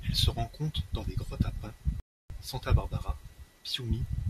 Elle se rencontre dans des grottes à Pains, Santa Bárbara, Piumhi